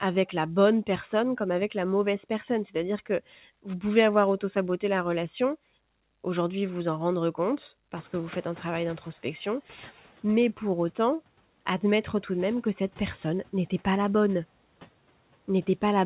avec la bonne personne comme avec la mauvaise personne. C'est-à-dire que vous pouvez avoir autosaboté la relation, aujourd'hui vous en rendre compte parce que vous faites un travail d'introspection, mais pour autant admettre tout de même que cette personne n'était pas la bonne. N'était pas la